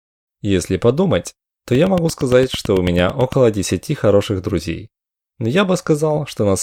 Если подумать, то я могу сказать, что у меня около 10 хороших друзей. Но я бы сказал, что на